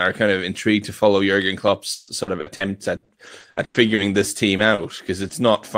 are kind of intrigued to follow Jurgen Klopp's sort of attempts at at figuring this team out because it's not